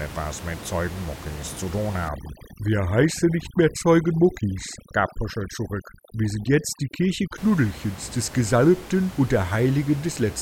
etwas mit Zeugenmuckis zu tun haben. Wir heißen nicht mehr Zeugen Muckis, gab Poschel zurück. Wir sind jetzt die Kirche Knuddelchens, des Gesalbten und der Heiligen des letzten